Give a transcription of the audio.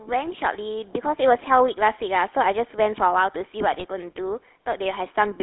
went shortly because it was hell week last week ah so I just went for a while to see what they gonna do thought they will have some